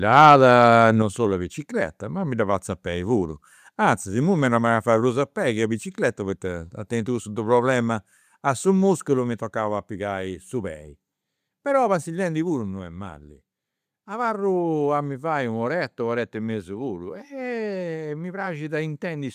passillada, non solu a bicicreta ma mi dda fatzu a pei puru, anzis imui mega a mi dda fai prus a pei chi a bicicreta poita at tentu cussu dus problemas, a su musculu, m'est tocau a pigai su pei. Però passillendi puru non est mali, abarru a mi fai u' oretta u' oretta e mesu puru e mi praxit a intendi i'